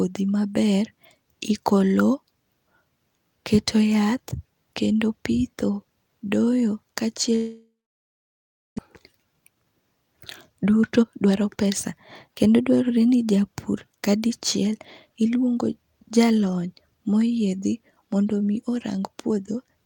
kodhi maber, iko loo, keto yath kendo pitho, doyo kachiel duto dwaro pesa. Kendo dwarore ni japur ka dichiel iluongo jalony moyiedhi mondo mi orang puodho